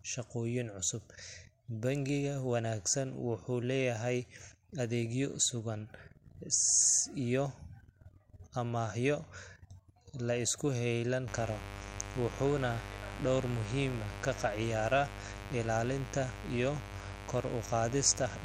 shaqooyin cusub. Bangiga wanaagsan wuxuu leeyahay adeegyo sugan iyo amaahyo la isku heylan karo, wuxuuna door muhiim ah ka ciyaaraa ilaalinta iyo kor u qaadista